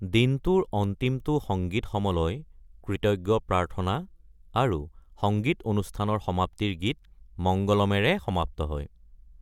দিনটোৰ অন্তিমটো সংগীত সমলয় কৃতজ্ঞ প্ৰাৰ্থনা আৰু সংগীত অনুষ্ঠানৰ সমাপ্তিৰ গীত মঙ্গলমেৰে সমাপ্ত হয়।